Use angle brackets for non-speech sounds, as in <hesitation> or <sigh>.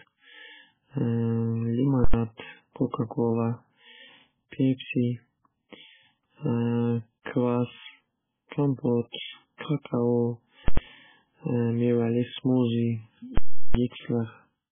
<hesitation> limonad, cocacola, pepsi, <hesitation> kvas, kampot, kakao, <hesitation> mevali smuzi, energetiklar.